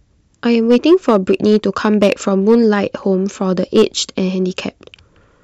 I am waiting for Britni to come back from Moonlight Home for the Aged and Handicapped